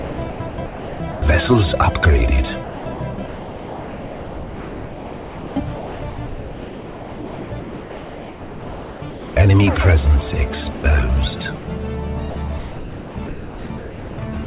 Vessels upgraded. Enemy presence exposed.